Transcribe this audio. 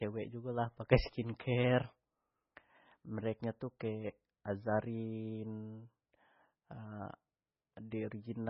cewek jugo lah pakai skin care, merk tu kayak azzarine the